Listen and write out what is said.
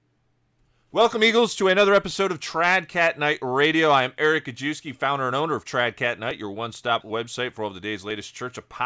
Welcome, Eagles, to another episode of Trad Cat Knight Radio. I am Eric Gajewski, founder and owner of Trad Cat Knight, your one stop website for all of the day's latest church